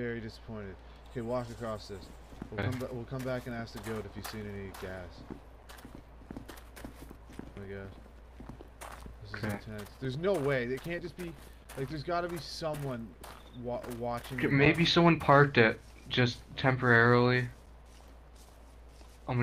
very disappointed. Okay, walk across this. We'll, okay. come, we'll come back and ask the goat if you've seen any gas. my gosh. This is okay. intense. There's no way. It can't just be... Like, there's gotta be someone wa watching... Maybe someone parked it just temporarily. Oh my